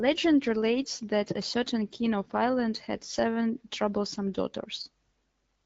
Legend relates that a certain king of Ireland had seven troublesome daughters.